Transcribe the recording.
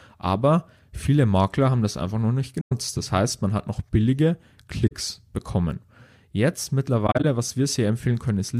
aber viele Makler haben das einfach noch nicht genutzt. Das heißt, man hat noch billige Klicks bekommen. Jetzt mittlerweile, was wir sehr empfehlen können, ist